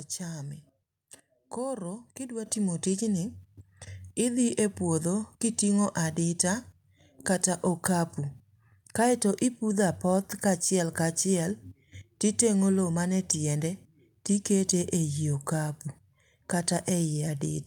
wachame ,koro kidwa timo tijni idhi e puodhi kiting'o adita kata okapu kae to ipudho apoth kachiel kachiel ti teng'o lo mane tiende tikete ei okapu kata ei adita